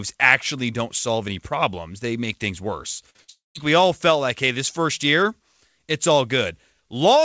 actually don't solve any problems, they make things worse. So think we all felt like, hey, this first year, it's all good. Long